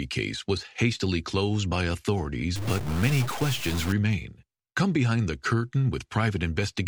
case was hastily closed by authorities, but many questions remain. Come behind the curtain with private investigator